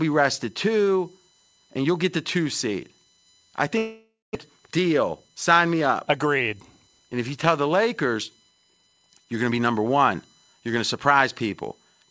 be rested too, and you'll get the two seed. I think said, deal, sign me up. Agreed. And if you tell the Lakers, you're going to be number one, you're going to surprise people.